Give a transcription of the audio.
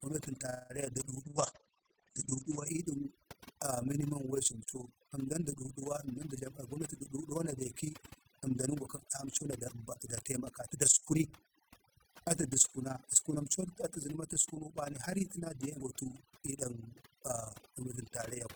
gomnatən taraiyya də duduwa də duduwa ii dən minimam wej əmco əmdan də duduwa əmdan də gomnati də duduwa na deekə əmdanəngwa kan adhamco na da taimakatə daskuni atə daskuna, əskunamco atə zənə ma atə əskunu ba har ii təna